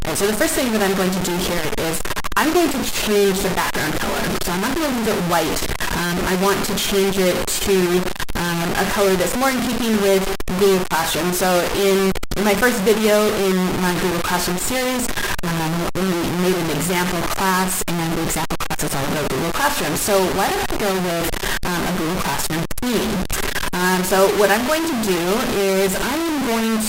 right, so the first thing that I'm going to do here is I'm going to change the background color. So I'm not going to leave it white. Um, I want to change it to um, a color that's more in keeping with Google Classroom. So in, in my first video in my Google Classroom series, um, we made an example class, and the example class is all about Google Classroom. So why don't we go with um, a Google Classroom theme? Um, so what I'm going to do is I am going